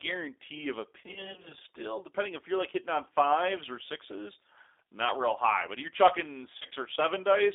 guarantee of a pin is still, depending if you're like hitting on fives or sixes, not real high. But you're chucking six or seven dice,